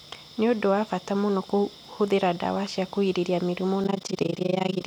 Nĩ ũndũ wa bata mũno kũhũthĩra ndawa cia kũgiria mũrimũ na njĩra ĩrĩa yagĩrĩire.